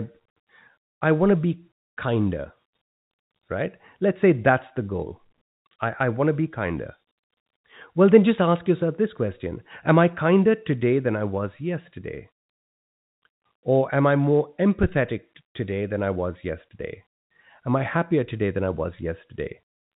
I want to be kinder, right? Let's say that's the goal. I, I want to be kinder. Well, then just ask yourself this question Am I kinder today than I was yesterday? Or am I more empathetic today than I was yesterday? Am I happier today than I was yesterday?